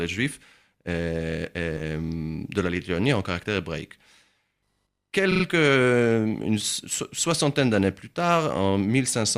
les Juifs euh, euh, de la Lituanie en caractère hébraïque. Quelques, une soixantaine d'années plus tard, en